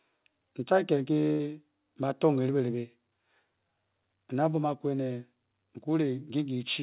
ke helo